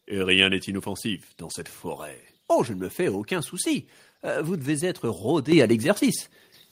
et rien n'est inoffensif dans cette forêt. Oh, je ne me fais aucun souci. Euh, vous devez être rodé à l'exercice.